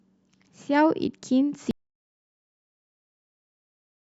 Seow Yit Kin Seet